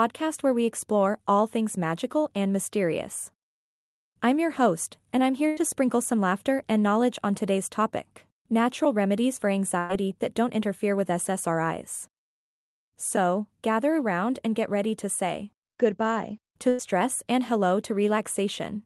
podcast where we explore all things magical and mysterious. I'm your host, and I'm here to sprinkle some laughter and knowledge on today's topic natural remedies for anxiety that don't interfere with SSRIs. So, gather around and get ready to say goodbye to stress and hello to relaxation.